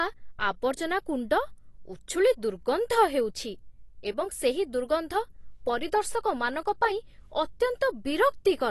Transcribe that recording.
ଆବର୍ଜନା କୁଣ୍ଡ ଉଛୁଳି ଦୁର୍ଗନ୍ଧ ହେଉଛି ଏବଂ ସେହି ଦୁର୍ଗନ୍ଧ ପରିଦର୍ଶକମାନଙ୍କ ପାଇଁ ଅତ୍ୟନ୍ତ ବିରକ୍ତିକର।